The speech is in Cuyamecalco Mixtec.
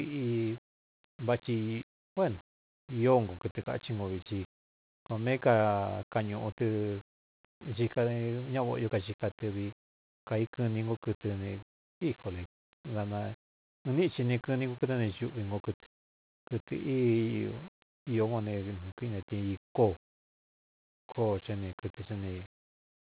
i váꞌthi u éno īó nko kɨtɨ kaxhi ngo viti ko mé ka kañūꞌu dɨ ika ña voꞌo io kaxika tɨvi kaíkɨn ni nkó kɨtɨ ne íjo e da naɨn níꞌti ne kɨni nko kɨtɨ́ ne xuꞌvi ngo kɨtɨ kɨtɨ í īó no ne ni kuine tin īkó kó x ne kɨtɨ xá ne